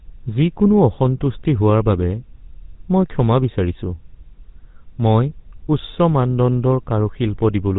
যিকোনো অসন্তুষ্টি হোৱাৰ বাবে মই ক্ষমা বিচাৰিছোঁ, মই উচ্চ মানদণ্ডৰ কাৰুশিল্প দিবলৈ